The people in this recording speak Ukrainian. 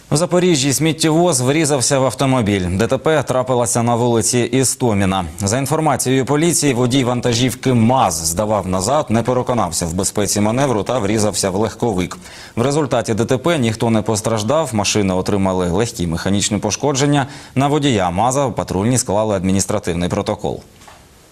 В Запоріжжі сміттєвоз врізався в автомобіль. ДТП трапилася на вулиці Істоміна. За інформацією поліції, водій вантажівки МАЗ здавав назад, не переконався в безпеці маневру та врізався в легковик. В результаті ДТП ніхто не постраждав. Машини отримали легкі механічні пошкодження. На водія Маза патрульні склали адміністративний протокол.